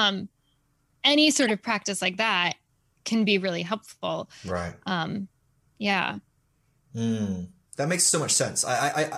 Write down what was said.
Um, any sort of practice like that can be really helpful. Right. Um, yeah. Mm. That makes so much sense. I, I,